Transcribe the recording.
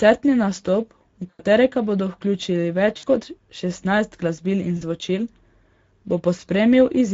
Koncertni nastop, v katerega bodo vključili več kot šestnajst glasbil in zvočil, bo pospremil